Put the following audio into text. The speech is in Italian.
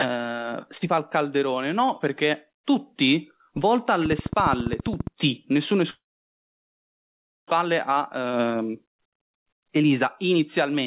si fa il calderone, no, perché tutti volta alle spalle, tutti, nessuno spalle a ehm, Elisa inizialmente,